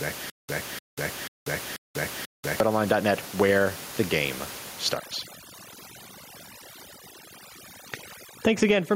say. betonline.net, where the game starts. Thanks again for